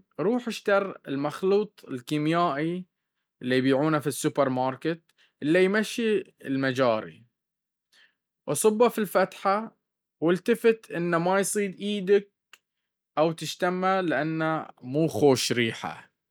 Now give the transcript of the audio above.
روح اشتري المخلوط الكيميائي اللي يمشي المجاري من السوبرماركت وصبه في الفتحة والتفت انه ما يصيد ايدك او يتشمه لانه مو خوش.